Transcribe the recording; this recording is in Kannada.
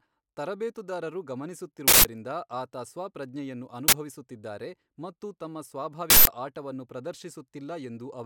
ತರಬೇತುದಾರರು ಗಮನಿಸುತ್ತಿರುವುದರಿಂದ ಆತ ಸ್ವಪ್ರಜ್ಞೆಯನ್ನು ಅನುಭವಿಸುತ್ತಿದ್ದಾರೆ ಮತ್ತು ತಮ್ಮ ಸ್ವಾಭಾವಿಕ ಆಟವನ್ನು ಪ್ರದರ್ಶಿಸುತ್ತಿಲ್ಲ ಎಂದು